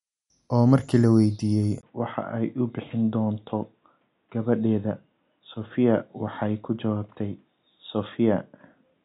Oo markii la weydiiyay waxa ay u bixin doonto gabadheeda, Sofiya waxay ku jawaabtay: ''Sofiya''.